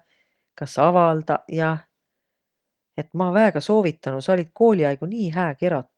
kas avaldaq ja. Ja et ma väega soovitanuq, sa ollit kooli aigo nii hää kirotaja.